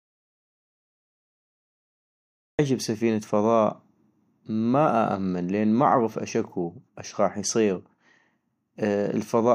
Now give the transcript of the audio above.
أعيش بسفينة فضاء ما أئمن لان معغف اش اكو اش غاح يصيغ ، الفضاء